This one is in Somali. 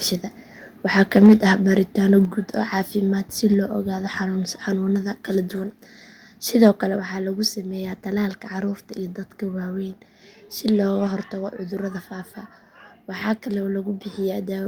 bulshada. Waxaa ka mid ah baaritaanno guud oo caafimaad si loo ogaado xanuunada kala duwan. Sidoo kale waxaa lagu sameeyaa tallaalka carruurta iyo dadka waaweyn si looga hortago cudurrada faafa. Waxaa kale oo lagu bixiyaa